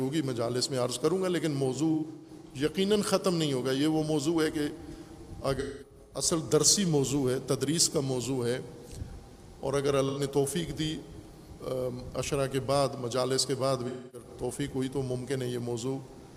होगी मैं जालिस में अर्ज़ करूँगा लेकिन मौजू यकीन ख़त्म नहीं होगा ये वो मौजू है कि अगर असल दरसी मौजू है तदरीस का मौजू है और अगर अल्लाह ने तोफ़ी दी अशरा के बाद मजालस के बाद भी तोफ़ी हुई तो मुमकिन है ये मौजू